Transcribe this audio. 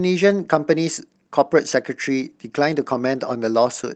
Indonesian company's corporate secretary decline to comment on the lawsuit